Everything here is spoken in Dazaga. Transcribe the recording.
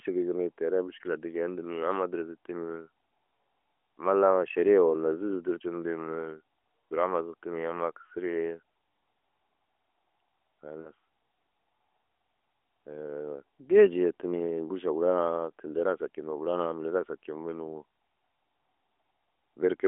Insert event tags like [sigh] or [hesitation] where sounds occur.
gisirig yinii teraa mûškila addi geendir ni amma duro zutu ni mallaa ŋa šeriye walla zûuzu dûrtug ndir ni duro amma zutu ni ammaa gisiree halas [hesitation] gee jeetu ni gûrsa gura na tinda ru asardindu gura na mire ru asartindu ni berke